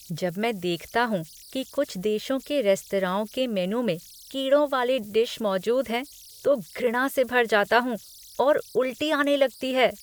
जब मैं देखता हूँ कि कुछ देशों के रेस्तराओं के मेनू में कीड़ों वाले डिश मौजूद हैं तो घृणा से भर जाता हूँ और उल्टी आने लगती है।